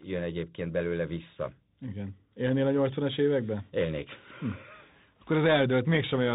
jön egyébként belőle vissza. Igen. Élnél a 80-as években? Élnék. Hm akkor az eldőlt, mégsem olyan